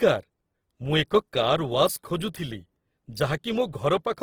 ମୁଁ ଏକ car wash ଖୋଜୁଥିଲି ଯାହାକି ମୋ ଘର